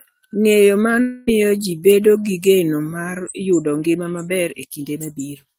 Ng'eyo mano miyo ji bedo gi geno mar yudo ngima maber e kinde mabiro.